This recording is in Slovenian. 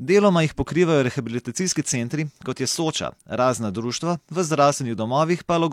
Deloma jih pokrivajo rehabilitacijski centri, kot je Soča, razna društva, v zdravstvenih domovih pa